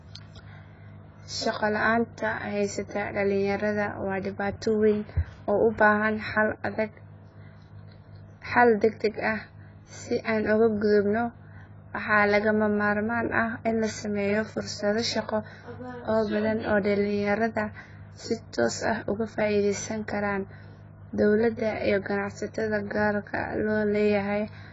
Shaqo la’aanta haysata dhalinyarada waa dhibaato weyn oo u baahan xal degdeg ah. Si aan uga gudubno, waxaa lagama maarmaan ah in la sameeyo fursado shaqo oo badan oo dhalinyarada si toos ah uga faa’iidaysan karaan. Dowladda iyo ganacsatada gaarka loo leeyahay